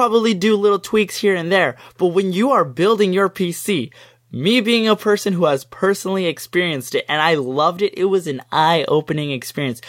probably do little tweaks here and there, but when you are building your PC, me being a person who has personally experienced it and I loved it, it was an eye opening experience